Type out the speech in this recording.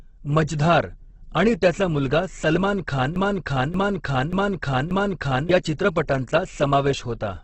मझधार आणि त्याचा मुलगा सलमान खान या चित्रपटांचा समावेश होता.